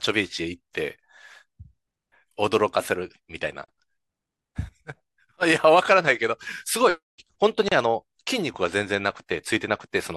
チョビーチへ行って驚かせるみたいな。いや、わからないけど、すごい、本当にあの、筋肉が全然なくて、ついてなくて、そ